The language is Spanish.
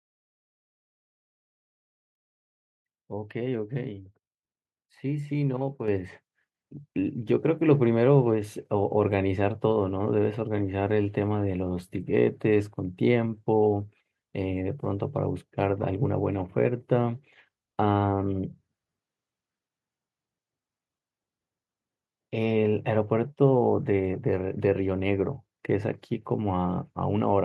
Ok, ok. Sí, sí, no, pues l- yo creo que lo primero es o- organizar todo, ¿no? Debes organizar el tema de los tiquetes con tiempo, eh, de pronto para buscar alguna buena oferta. El aeropuerto de, de- de Río Negro, que es aquí como a, a una hora